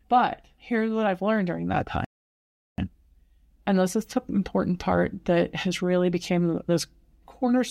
But here's what I've learned during that time. And this is the important part that has really become this